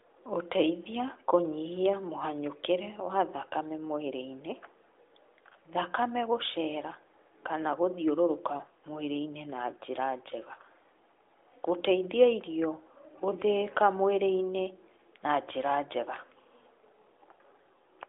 Gũteithia kũnyihia mũhanyũkĩre wa thakame mwĩrĩ-inĩ, thakame gũcera kana gũthiũrũrũka mwĩrĩ-inĩ na njĩra njega, gũteithia irio gũthĩĩka mwĩrĩ-inĩ na njĩra njega.